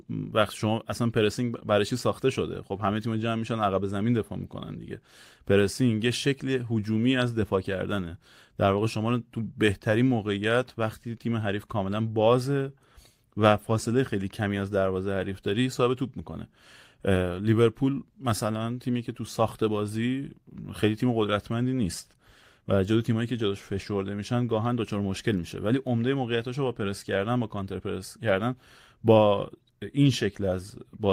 وقتی شما اصلا پرسینگ برای ساخته شده خب همه تیم جمع میشن عقب زمین دفاع میکنن دیگه پرسینگ یه شکل هجومی از دفاع کردنه در واقع شما رو تو بهترین موقعیت وقتی تیم حریف کاملا بازه و فاصله خیلی کمی از دروازه حریف داری صاحب توپ میکنه لیورپول مثلا تیمی که تو ساخته بازی خیلی تیم قدرتمندی نیست و جلو تیمایی که جلوش فشرده میشن گاهن دچار مشکل میشه ولی عمده موقعیتاشو با پرس کردن با کانتر پرس کردن با این شکل از